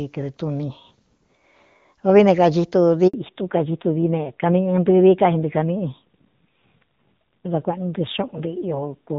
i kɨdɨɨtuni va vií ne kacitu di itu kacitu dií ne kaniꞌi ɨ ndɨ di ká intɨɨ kaníꞌi da kueꞌen ndɨ xúꞌun ntɨ o